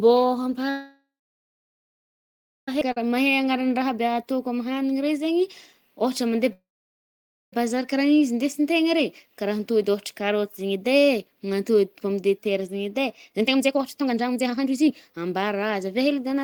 Mbô hampahe karakara mahay anaran’ny raha aby atôko amy hanigny re zaigny i, ôhatra mande bazary karaha izy ndesintegna re, karaha antôdy ôhatra karôty zaigny eh, antôdy pomme de terre zaigny edy e. antegna amzay kô ôhatra tonga andragno amzay ahandro izy igny, ambara azy, avia hely edy anà